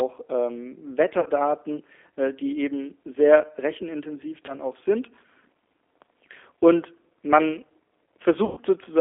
auch ähm, Wetterdaten, äh, die eben sehr rechenintensiv dann auch sind. Und man versucht sozusagen